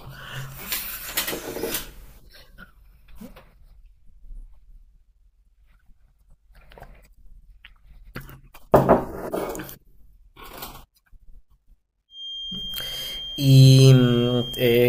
Y mm, eh,